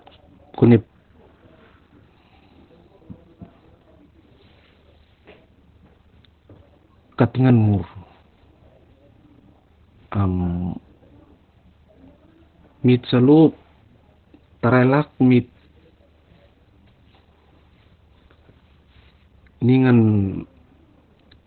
kon ep kating an mur ap mit salo tarai lak mit ningan